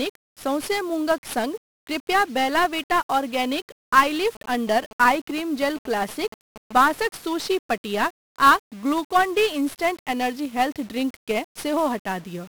सौँसे मूँगक सङ्ग, कृपया Bella Vita organic eyelift under eye cream gel classic, बाँसक सुशी पटिया आ Glucon D instant energy health drink केँ सेहो हटा दिअ।